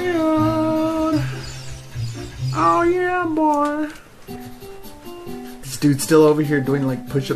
shield. Oh yeah, boy. This dude's still over here doing like push-ups